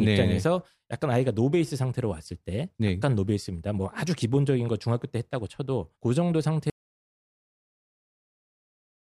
네. 입장에서 약간 아이가 노베이스 상태로 왔을 때 네. 약간 노베이스입니다. 뭐 아주 기본적인 거 중학교 때 했다고 쳐도 그 정도 상태에서